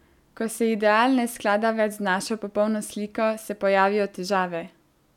Ko se ideal ne sklada več z našo popolno sliko, se pojavijo težave.